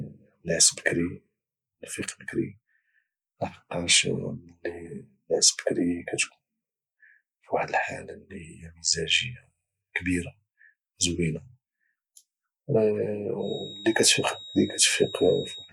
نعس بكري ونفيق بكري لحقاش ملي نعس بكري كاتكون في واحد الحاله اللي هي مزاجيه كبيره زوينه اللي كاتفيق بكري كاتفيق في واحد